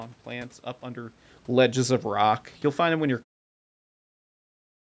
on plants up under ledges of rock. You'll find them when you're camping, right? They're in the